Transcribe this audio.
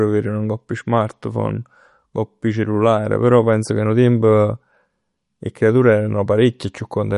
veren ngopp 'e smartphone, ngopp 'e cellular. Però pens che nu tiemp 'e creatur erano parecchj chiù cuntent